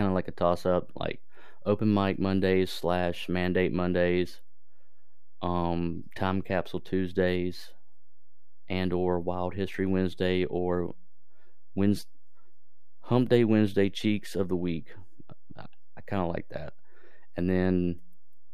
of like a toss up, like open mic Mondays slash mandate Mondays, um, time capsule Tuesdays, and or Wild History Wednesday or Wednesday, Hump Day Wednesday cheeks of the week. I, I kind of like that, and then